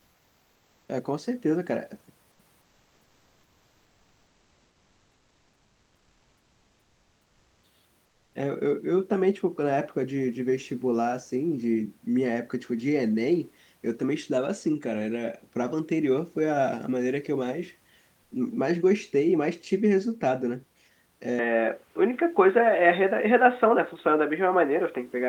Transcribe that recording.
É, com certeza, cara. É, eu, eu também, tipo, na época de, de vestibular, assim, de minha época, tipo, de Enem, eu também estudava assim, cara. Era, a prova anterior foi a, a maneira que eu mais, mais gostei e mais tive resultado, né? É, a única coisa é a reda- redação, né? Funciona da mesma maneira, tem que pegar